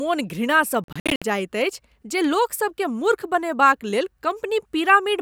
मन घृणासँ भरि जाइत अछि जे लोकसभकेँ मूर्ख बनेबाक लेल कम्पनी पिरामिड